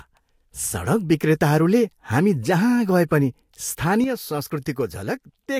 सडक विक्रेताहरूले हामी जहाँ गए पनि स्थानीय संस्कृतिको झलक